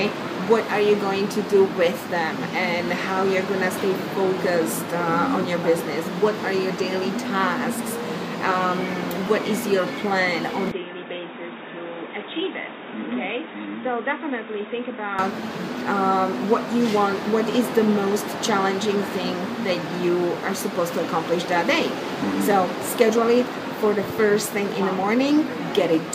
What are you going to do with them and how you're going to stay focused uh, on your business? What are your daily tasks? Um, what is your plan on daily basis to achieve it mm-hmm. okay mm-hmm. so definitely think about um, what you want what is the most challenging thing that you are supposed to accomplish that day mm-hmm. so schedule it for the first thing in the morning get it